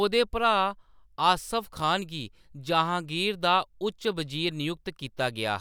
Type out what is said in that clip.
ओह्‌‌‌दे भ्राऽ आसफ खान गी जहांगीर दा उच्च बजीर नयुक्त कीता गेआ